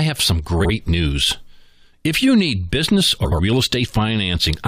have some great news. If you need business or real estate financing,